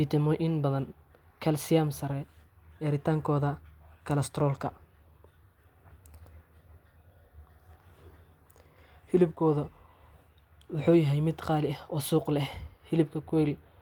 bad Kalsiyum sare Yaraanta kolestaroolkaHilibkooda Wuu Yahay mid Qaali ah oo Suuq leh Hilibka